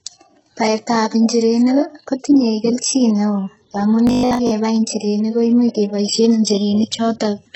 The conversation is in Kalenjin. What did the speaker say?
Baetab njirenik ih kotinye kelchin neoo amun yekakebai njirenik koimuch keboisien njirenik choto